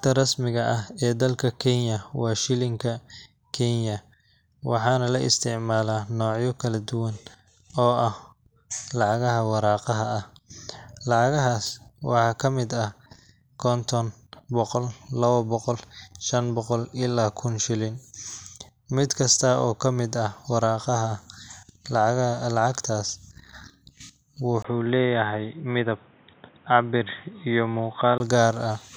rasmiga ah ee dalka Kenya waa Shiling-ka Kenya, waxaana la isticmaalaa noocyo kala duwan oo ah lacagaha waraaqaha ah. Lacagahaas waxaa ka mid ah konton, boqol, lawa boqol, shan boqol iyo kun shilin. Mid kasta oo ka mid ah waraaqaha lacagtaas ah wuxuu leeyahay midab, cabbir iyo muuqaal gaar ah